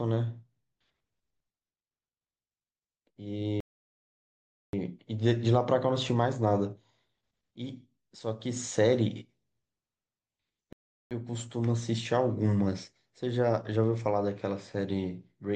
né? E, e de, de lá pra cá eu não assisti mais nada. E só que série, eu costumo assistir algumas. Você já, já ouviu falar daquela série